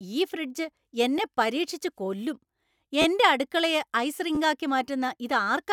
ഈ ഫ്രിഡ്ജ് എന്നെ പരീക്ഷിച്ച് കൊല്ലും. എന്‍റെ അടുക്കളയെ ഐസ് റിങ്കാക്കി മാറ്റുന്ന ഇത് ആർക്കാ